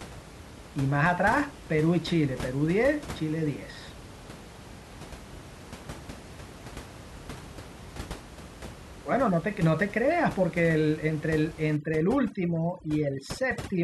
Y más atrás, Perú y Chile. Perú diez Chile diez Bueno, no te, no te creas, porque el- entre el, entre el último y el séptimo,